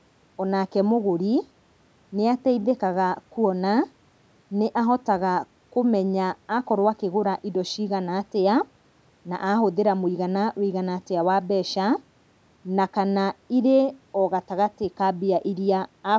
Onake mũgũri nĩateithĩkaga kuona nĩahotaga kũmenya akorwo akĩgũra indo cigana atĩa, na ahũthĩra mũigana wĩigana atĩa wa mbeca na kana irĩ o gatagatĩ ka mbia iria